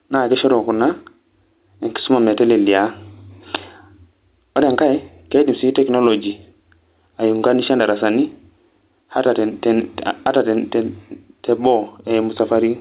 naa kishoru kuna enkisuma metelelia ore enkae keidim sii technology aiunganisha indarasani ata teboo eimu